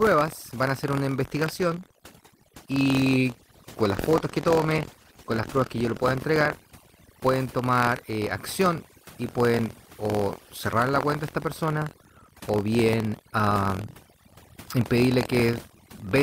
pruebas van a hacer una investigación y con las fotos que tome, con las pruebas que yo le pueda entregar, pueden tomar eh, acción y pueden o cerrar la cuenta a esta persona o bien ah, impedirle que venda